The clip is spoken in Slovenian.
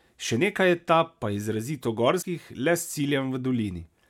Še nekaj etap pa je izrazito gorskih, le s ciljem v dolini.